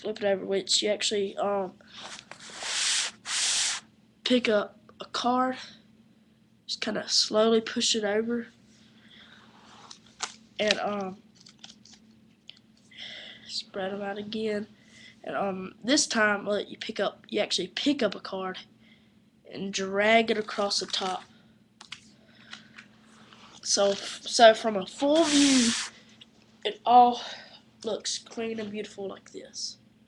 flip it over, which you actually um, pick up a card, just kind of slowly push it over and um, spread them out again. And um, this time, you pick up, you actually pick up a card and drag it across the top. So, so from a full view, it all looks clean and beautiful like this.